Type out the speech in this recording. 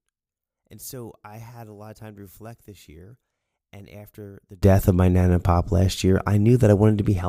And so I had a lot of time to reflect this year. And after the death of my nan and pop last year, I knew that I wanted to be